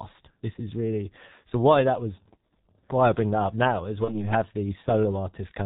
asked. This is really so. Why that was, why I bring that up now is when have these solo artists